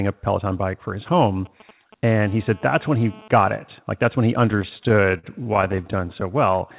a Peloton bike for his home. And he said that's when he got it. Like that's when he understood why they've done so well,